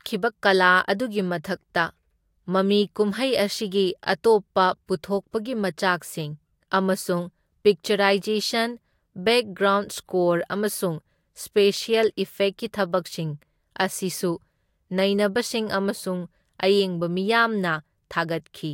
ꯎꯠꯈꯤꯕ ꯀꯂꯥ ꯑꯗꯨꯒꯤ ꯃꯊꯛꯇ ꯃꯃꯤ ꯀꯨꯝꯍꯩ ꯑꯁꯤꯒꯤ ꯑꯇꯣꯞꯄ ꯄꯨꯊꯣꯛꯄꯒꯤ ꯃꯆꯥꯛꯁꯤꯡ ꯑꯃꯁꯨꯡ ꯄꯤꯛꯆꯔꯥꯏꯖꯦꯁꯟ, ꯕꯦꯛꯒ꯭ꯔꯥꯎꯟꯗ ꯁ꯭ꯀꯣꯔ ꯑꯃꯁꯨꯡ ꯁ꯭ꯄꯦꯁꯤꯑꯦꯜ ꯏꯐꯦꯛꯀꯤ ꯊꯕꯛꯁꯤꯡ ꯑꯁꯤꯁꯨ ꯅꯩꯅꯕꯁꯤꯡ ꯑꯃꯁꯨꯡ ꯑꯌꯦꯡꯕ ꯃꯤꯌꯥꯝꯅ ꯊꯥꯒꯠꯈꯤ꯫